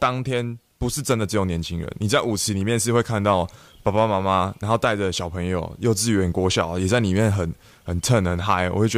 当天不是真的只有年轻人，你在舞池里面是会看到爸爸妈妈，然后带着小朋友、幼稚园、国小也在里面很很趁很嗨，我会觉